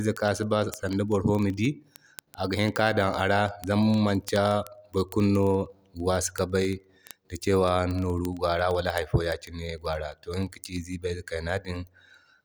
kan asi ba boro foyan ma bay dan a ra zama manti boro kulu no ga wasu ka bay da cewa nooru go a ra wala hayfo ya kine go a ra. To iga ka ci zibayze kayna din